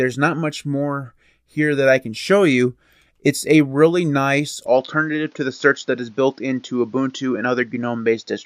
There's not much more here that I can show you. It's a really nice alternative to the search that is built into Ubuntu and other GNOME based